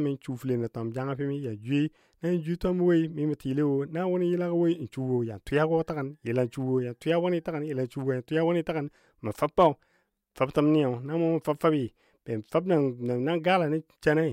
su felen a twam jangafɨm yan jwiyei twama woi mi mə tɨle wo na wʊnɨ yəla woi yəlan suwo ya twi wʊnɨ təgən, yəlan suwo ya twi wʊnɨ təgən, yəlan suwo ya twi wʊnɨ təgən mə fəbbɔ fəbtən niyɔ na mu mɔ fəbfəbbi be fəb nən nan galanə shenai